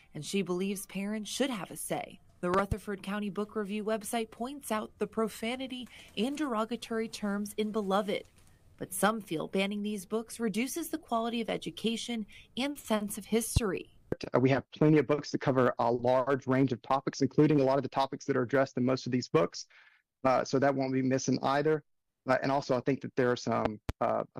and she believes parents should have a say. The Rutherford County Book Review website points out the profanity and derogatory terms in Beloved, but some feel banning these books reduces the quality of education and sense of history. Uh, we have plenty of books to cover a large range of topics, including a lot of the topics that are addressed in most of these books. Uh, so that won't be missing either. Uh, and also, I think that there are some uh,